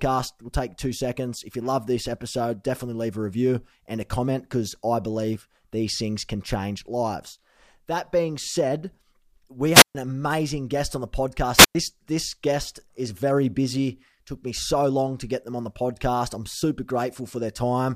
podcast. It will take two seconds. If you love this episode, definitely leave a review and a comment because I believe these things can change lives. That being said, we an amazing guest on the podcast. this this guest is very busy. Took me so long to get them on the podcast. I'm super grateful for their time.